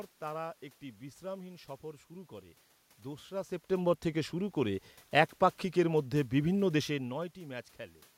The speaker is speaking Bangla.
তারা একটি বিশ্রামহীন সফর শুরু করে, দোসরা সেপ্টেম্বর থেকে শুরু করে এক পাক্ষিকের মধ্যে বিভিন্ন দেশে নয়টি ম্যাচ খেলে।